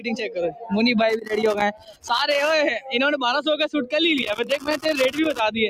kiting check करो मुनी भाई भी रेडी हो गए सारे ओए इन्होंने बारह सौ का सूट कल ही लिया देख मैंने तेरे रेट भी बता दिए